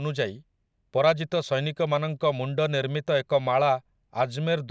ଅନୁଯାୟୀ, ପରାଜିତ ସୈନିକମାନଙ୍କ ମୁଣ୍ଡନିର୍ମିତ ଏକ ମାଳା ଆଜମେର